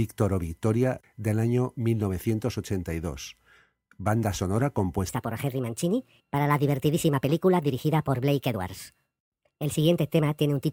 Victor o Victoria del año 1982. Banda sonora compuesta por Harry Mancini para la divertidísima película dirigida por Blake Edwards. El siguiente tema tiene un